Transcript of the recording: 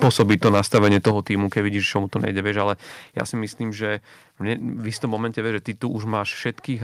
prispôsobiť to nastavenie toho týmu, keď vidíš, čo mu to nejde, vieš. Ale ja si myslím, že v istom momente, vieš, že ty tu už máš všetkých